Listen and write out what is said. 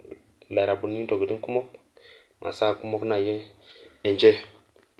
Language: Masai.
lairabuni ntokitin kumok masaa kumok ninche